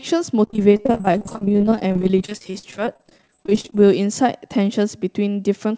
actions motivated by communal and religious history which will incite tensions between different